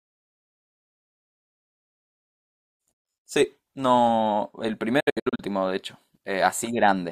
Sí, no, el primero y el último, de hecho. Eh, así grande,